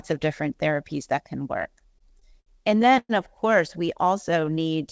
of different therapies that can work. And then, of course, we also need